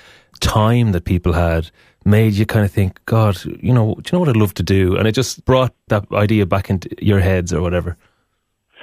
time that people had made you kind of think, God, you know, do you know what I'd love to do? And it just brought that idea back into your heads or whatever.